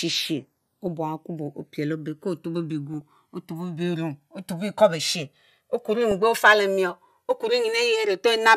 obuong Akubo opiel leobéy kó-utubóh bierrung otu̇bo ikwóbéshe okuro mgbeh ófálemiorr okurronyin ayie-énabeweh